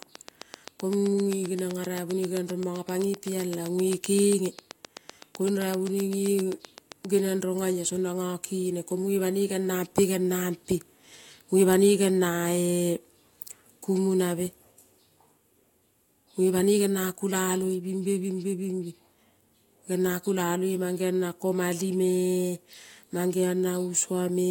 koun mune genion arabenoi ron ko none kene koin rabenoi ne rong so oia nono kene ko mune banoi geniampe geniampe. Mune banoi genia kumunabe ko mune banoi genia kulaloi binbe binbe genia kulaloi kulaloi mangeon na komali me mangeon na usuo me